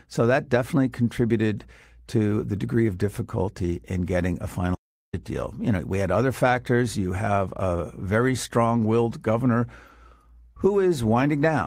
So that definitely contributed to the degree of difficulty in getting a final budget deal. You know, we had other factors. You have a very strong willed governor who is winding down.